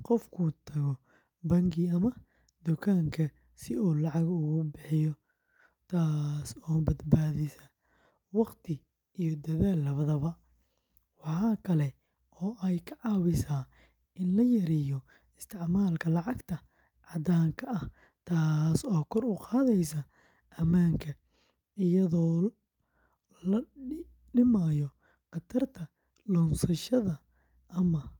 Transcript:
qofku tago bangi ama dukaanka si uu lacag uga bixiyo, taasoo badbaadisa waqti iyo dadaal labadaba. Waxa kale oo ay ka caawisaa in la yareeyo isticmaalka lacagta caddaanka ah taasoo kor u qaadaysa ammaanka, iyadoo la dhimayo khatarta lunsashada ama